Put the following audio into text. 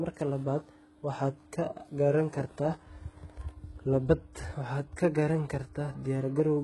Marka labaad, waxaad ka garan kartaa diyaargarowga